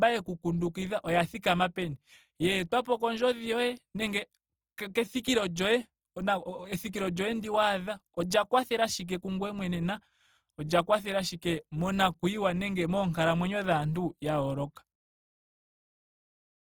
yeku kundukidha oya thikama peni. yeetwapo kondjodhi yoye nenge ke- kethikilo lyoye ona- ethikilo lyoye ndi waadha olya kwathela shike kungweye mwene na olya kwathela shike monakuyiwa nenge moonkalamwenyo dhaantu ya yooloka